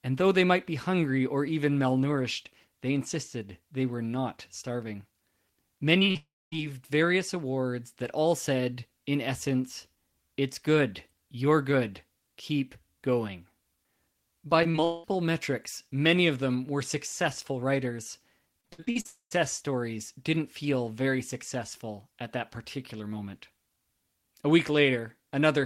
and though they might be hungry or even malnourished, they insisted they were not starving. Many had received various awards that all said, in essence, it's good, you're good, keep going. By multiple metrics, many of them were successful writers, but these success stories didn't feel very successful at that particular moment. A week later, another